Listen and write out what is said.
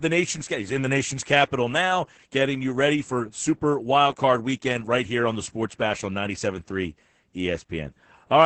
the nation's he's in the nation's capital now, getting you ready for Super Wild Card Weekend right here on the Sports Bash on 97.3 ESPN. All